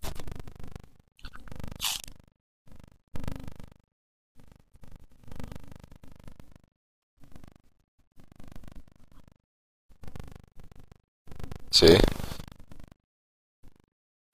sí,